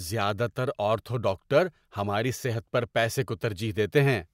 زیادہ تر ortho doctor ہماری صحت پر پیسے کو ترجیح دیتے ہیں۔